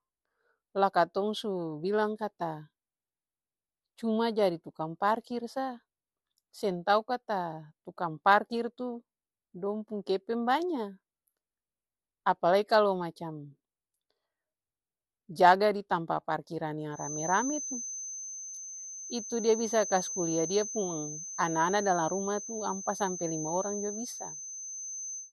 lah katong su bilang kata cuma jadi tukang parkir sa, seng tau kata tukang parkir tuh dong pung kepeng banya. Apalai kalo macam jaga ditampa parkiran yang rame-rame tuh. Itu dia bisa kasi kulia dia pung ana-ana dalam rumah tuh ampa sampe lima orang jua bisa.